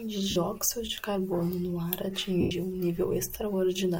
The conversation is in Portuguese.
de dióxido de carbono no ar atingiu um nível extraordinário.